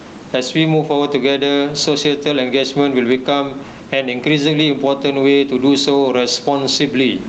as we move forward together societal engagement will become an increasingly important way to do so responsibly